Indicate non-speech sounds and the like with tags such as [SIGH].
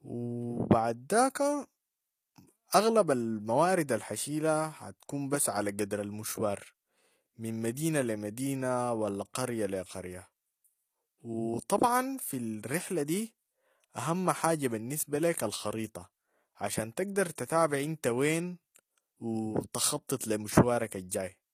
و بعد [NOISE] داك أغلب الموارد الحشيلة حتكون بس على قدر المشوار من مدينة لمدينة ولا قرية لقرية و طبعا [NOISE] في الرحلة دي أهم حاجة بالنسبة ليك الخريطة عشان تقدر تتابع انت وين و [NOISE] تخطط لمشوارك [NOISE] الجاي،